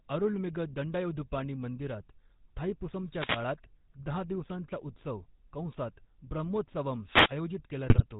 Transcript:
अरुलमिग दंडायुधपाणी मंदिरात, थाईपुसमच्या काळात दहा दिवसांचा उत्सव कंसात ब्रह्मोत्सवम आयोजित केला जातो.